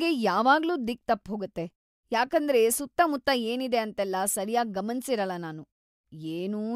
ಯಾವಾಗ್ಲೂ ದಿಕ್ಕ್ ತಪ್ಹೋಗತ್ತೆ, ಯಾಕಂದ್ರೆ ಸುತ್ತಮುತ್ತ ಏನಿದೆ ಅಂತೆಲ್ಲ ಸರ್ಯಾಗ್‌ ಗಮನ್ಸಿರಲ್ಲ ನಾನು, ಏನೂ